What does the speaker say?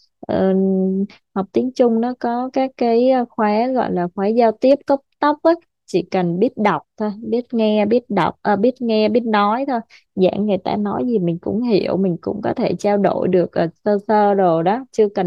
ờ, học tiếng Trung nó có các cái à, khóa gọi là khóa giao tiếp cấp tốc ấy chỉ cần biết đọc thôi biết nghe biết đọc à, biết nghe biết nói thôi dạng người ta nói gì mình cũng hiểu mình cũng có thể trao đổi được ờ, sơ sơ đồ đó chưa cần